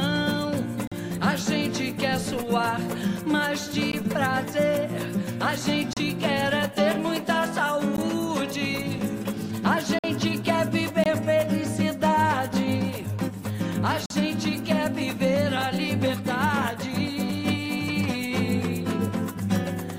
A gente quer suar, mas de prazer. A gente quer é ter muita